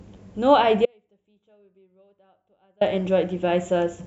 no idea Android devices